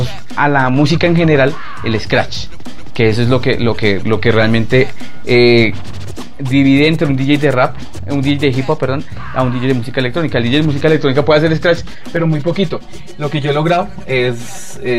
a la música en general el scratch que eso es lo que, lo que, lo que realmente eh, divide entre un DJ de rap, un DJ de hip hop, perdón, a un DJ de música electrónica. El DJ de música electrónica puede hacer scratch, pero muy poquito. Lo que yo he logrado es,